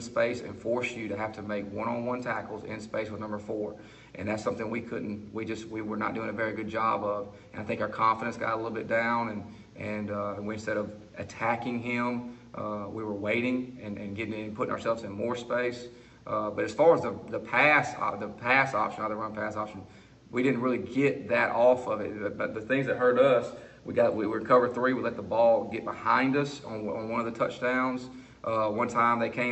space and force you to have to make one-on-one tackles in space with number four. And that's something we couldn't, we just, we were not doing a very good job of. And I think our confidence got a little bit down and, and, uh, we, instead of attacking him, uh, we were waiting and, and getting in, putting ourselves in more space. Uh, but as far as the, the pass, uh, the pass option, the run pass option, we didn't really get that off of it. But the things that hurt us, we got, we were cover three, we let the ball get behind us on, on one of the touchdowns. Uh, one time they came